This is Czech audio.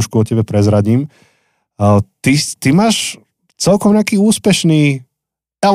trošku o tebe prezradím. ty, ty máš celkom nějaký úspěšný